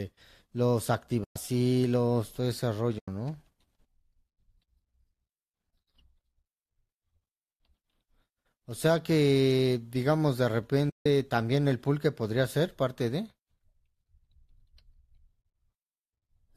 los activacilos, todo ese rollo, ¿no? O sea que, digamos, de repente también el pulque podría ser parte de.